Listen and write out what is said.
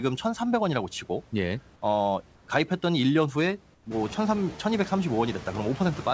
지금 1,300원이라고 치고 예. 어가입했던 1년 후에 뭐 1,300, 1,235원이 됐다. 그럼 5%